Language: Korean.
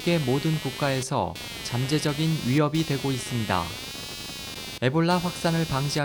세계 모든 국가에서 잠재적인 위협이 되고 있습니다. 에볼라 확산을 방지하기